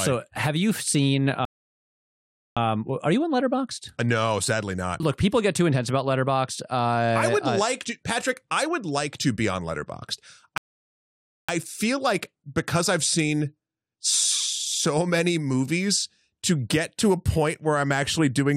also, like, have you seen? Um, are you in Letterboxd? Uh, no, sadly not. Look, people get too intense about Letterboxd. Uh, I would uh, like to, Patrick. I would like to be on Letterboxd. I feel like because I've seen so many movies to get to a point where I'm actually doing